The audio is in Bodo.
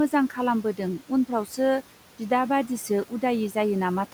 मोजां खालामबोदों उनफ्रावसो बिदा बादिसो उदायै जायो नामाथाय!.